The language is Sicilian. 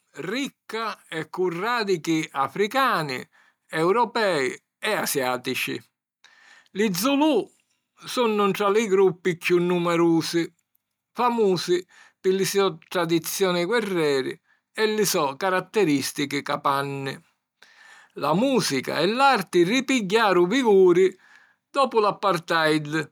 ricca e cu ràdichi africani, europei e asiàtici. Li Zulù sunnu ntra li gruppi chiù numerusi, famusi pi li so' tradizioni guerreri e li so' caratterìstichi capanni. La mùsica e l’arti ripigghiaru viguri dopu l’apartheid,